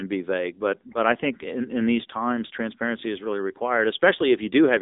be vague. But but I think in, in these times, transparency is really required, especially if you do have